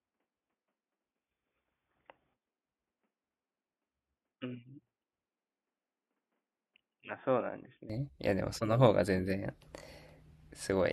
うん。あ、そうなんですね。いや、でもその方が全然すご